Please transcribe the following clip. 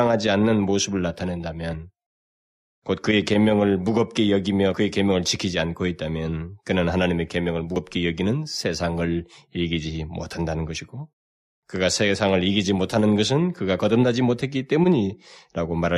사랑하지 않는 모습을 나타낸다면 곧 그의 계명을 무겁게 여기며 그의 계명을 지키지 않고 있다면 그는 하나님의 계명을 무겁게 여기는 세상을 이기지 못한다는 것이고 그가 세상을 이기지 못하는 것은 그가 거듭나지 못했기 때문이라고 말할